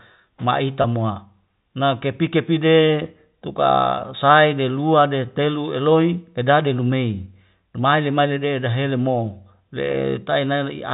ma'itamoa na kepikir pide tukang say de luar de telu eloi dadae lumei mai lae mai le dede mo dahelem mo le taina na